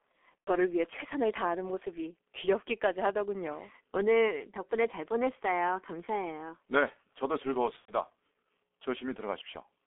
저를 위해 최선을 다하는 모습이 귀엽기까지 하더군요. 오늘 덕분에 잘 보냈어요. 감사해요. 네, 저도 즐거웠습니다. 조심히 들어가십시오.